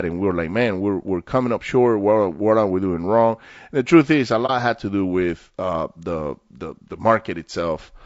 and we were like, man, we're we're coming up short. What what are we doing wrong? And the truth is, a lot had to do with uh, the the the market itself,